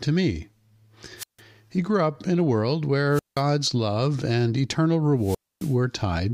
to me. He grew up in a world where God's love and eternal reward were tied